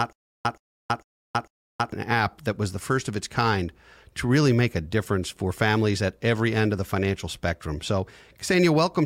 an app that was the first of its kind to really make a difference for families at every end of the financial spectrum. So, Ksenia, welcome